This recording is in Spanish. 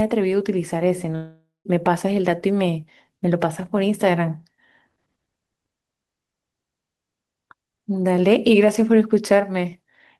atrevido a utilizar ese. No me pasas el dato y me, me lo pasas por Instagram. Dale, y gracias por escucharme.